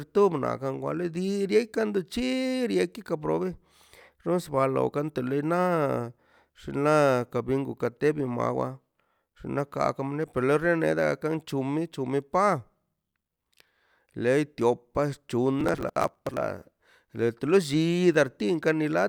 bto tunan bigale dirie chirie aki ros wale kantele na xinla liendo kite mo maw xinle ka duneto ka re neda chup umi na pa le tipa chun tax la tap xla to lo lli karti